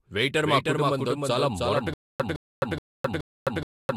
waiter మా కుటుంబంతో చాలా మొరటుగా